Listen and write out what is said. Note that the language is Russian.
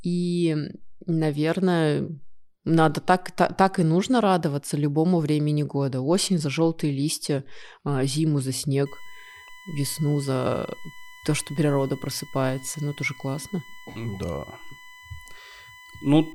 И, наверное, надо так, так, так и нужно радоваться любому времени года. Осень за желтые листья, а, зиму за снег, весну за то, что природа просыпается. Ну, это же классно. Да. Ну, то